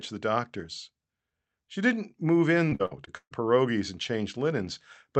the doctors. She didn't move in, though, to cook pierogies and change linens,